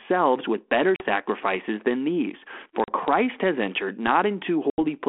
themselves with better sacrifices than these. For Christ has entered not into holy